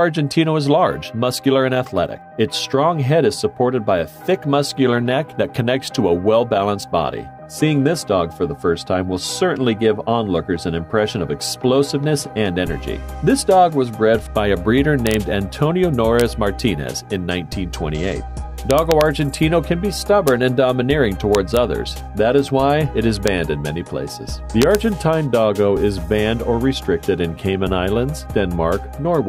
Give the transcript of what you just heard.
Argentino is large, muscular, and athletic. Its strong head is supported by a thick, muscular neck that connects to a well balanced body. Seeing this dog for the first time will certainly give onlookers an impression of explosiveness and energy. This dog was bred by a breeder named Antonio Nores Martinez in 1928. Dogo Argentino can be stubborn and domineering towards others. That is why it is banned in many places. The Argentine Dogo is banned or restricted in Cayman Islands, Denmark, Norway,